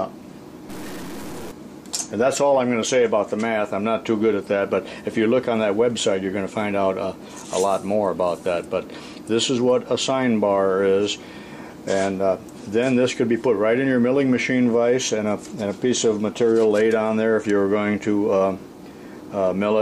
up. And that's all I'm going to say about the math. I'm not too good at that, but if you look on that website, you're going to find out a, uh, a lot more about that. But this is what a sine bar is, and uh, then this could be put right in your milling machine vise and a, and a piece of material laid on there if you were going to uh, uh, mill